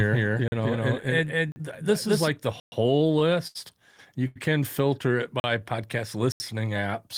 here. You know, and and th- this is like the whole list you can filter it by podcast listening apps